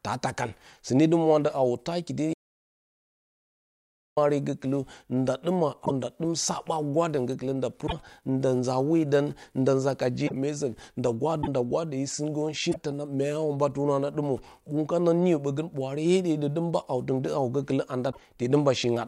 taa taa kan sɨne ndɨ mwa ti nda hawo taki dai mare gokɨ lə nda dɨm sa ɓa gwada gokilə nda purohumura nda nza hwodan nda nza ka jedan mesə nda gwadərə nda gwadə yisingə shinə tonge tɨ na hin dɨmə wunkana niyə ɓogə bwaare hueɗo hyedo dɨ uba haudo dɨ hawi gokɨlə anda tedɨ mba shingh a